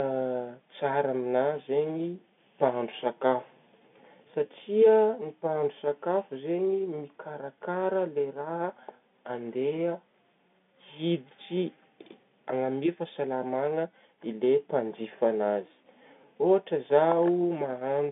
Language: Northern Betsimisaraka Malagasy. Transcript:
tsara amin'gna zegny mpahandro sakafo satria ny mpahadro sakafo zegny mikaraka ilay raha andeha hiditry hanome fahasalamagna ilay mpanjifa an'azy ,ohatra izaho mahandro